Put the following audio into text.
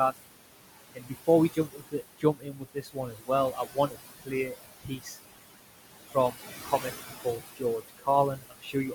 And before we jump with it, jump in with this one as well, I wanted to play a piece from a comic called George Carlin. I'm sure you